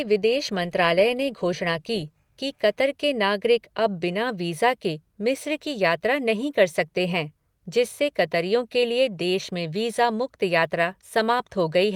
विदेश मंत्रालय ने घोषणा की कि कतर के नागरिक अब बिना वीज़ा के मिस्र की यात्रा नहीं कर सकते हैं, जिससे कतरियों के लिए देश में वीज़ा मुक्त यात्रा समाप्त हो गई